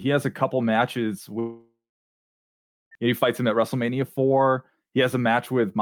he has a couple matches with He fights him at WrestleMania four. He has a match with